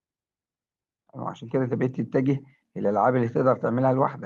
عشان كده انت بقيت تتجه للألعاب اللي تقدر تعملها لوحدك